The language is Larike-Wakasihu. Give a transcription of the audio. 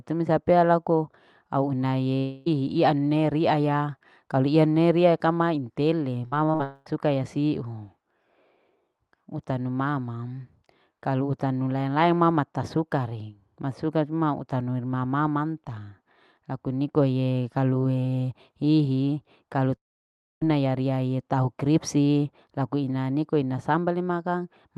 au pea laku aunae hihi ianu ne riaya kalu iyane kama intele ma mati sukaya siu mutanu mama kalu utanu laeng. laeng ma ta sukare, tasuka re ma utanu mama manta laku nikoe kalue hihi kalu una ya riae tahu krispi laku ina niko ina sambale ma kang